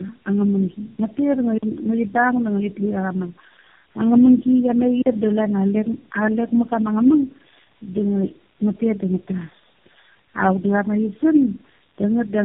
angamengi. Nga tet da ngathi ngathi bang da nga thitlu chia chama, angamengi chia machir da chalon a alech, alech machka ma ngemeng, da nga, nga tet da nga tash. Auk da chama isem, da nget da